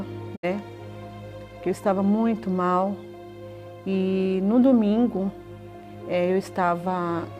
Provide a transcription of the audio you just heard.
né? Que eu estava muito mal e no domingo é, eu estava